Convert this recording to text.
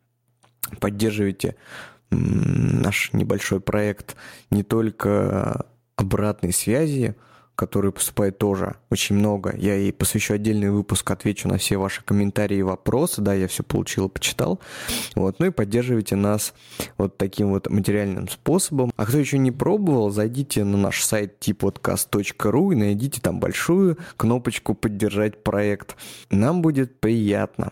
поддерживаете наш небольшой проект не только обратной связи, которые поступают тоже очень много. Я ей посвящу отдельный выпуск, отвечу на все ваши комментарии и вопросы. Да, я все получил, почитал. Вот. Ну и поддерживайте нас вот таким вот материальным способом. А кто еще не пробовал, зайдите на наш сайт tipodcast.ru и найдите там большую кнопочку «Поддержать проект». Нам будет приятно.